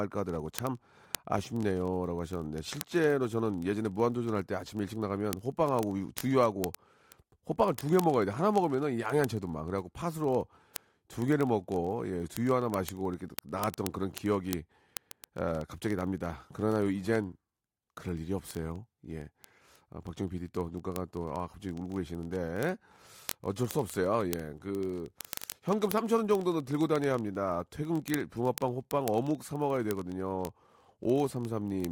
말까 하더라고 참 아쉽네요 라고 하셨는데 실제로 저는 예전에 무한도전 할때 아침에 일찍 나가면 호빵하고 두유하고 호빵을 두 개 먹어야 돼 하나 먹으면 은양양 채도 막 그래갖고 팥으로 두 개를 먹고 예, 두유 하나 마시고 이렇게 나갔던 그런 기억이 에, 갑자기 납니다 그러나 요 이젠 그럴 일이 없어요 예 아, 박정 PD 또 눈가가 또 아 갑자기 울고 계시는데 어쩔 수 없어요. 예. 그 현금 3천 원 정도는 들고 다녀야 합니다. 퇴근길 붕어빵, 호빵, 어묵 사 먹어야 되거든요. 5533님.